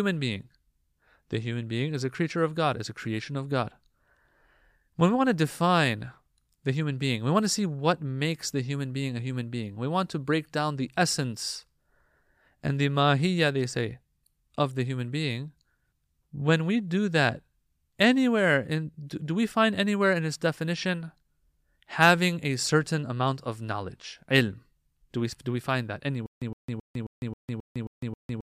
human being. The human being is a creature of God, is a creation of God. When we want to define the human being, we want to see what makes the human being a human being. We want to break down the essence and the mahiya they say, of the human being. When we do that, anywhere in do we find anywhere in its definition having a certain amount of knowledge ilm do we do we find that anywhere